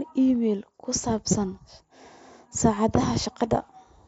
iimayl ku saabsan saacadaha shaqada